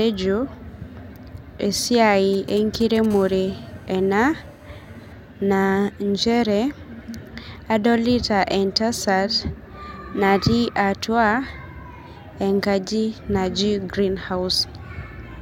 atejo esiai enkiremore ena naa inchere, adolita entasat natii atua enkaji naji greenhouse.